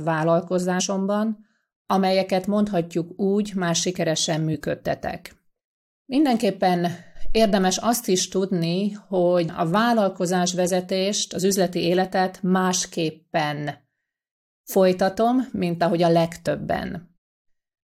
vállalkozásomban, amelyeket mondhatjuk úgy már sikeresen működtetek. Mindenképpen érdemes azt is tudni, hogy a vállalkozás vezetést, az üzleti életet másképpen folytatom, mint ahogy a legtöbben.